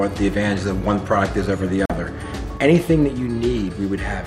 what the advantages of one product is over the other. Anything that you need, we would have